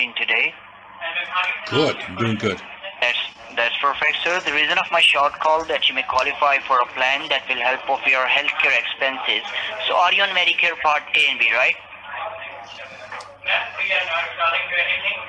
doing today? Good, I'm doing good. That's, that's perfect, sir. The reason of my short call that you may qualify for a plan that will help of your healthcare expenses. So are you on Medicare Part A and B, right?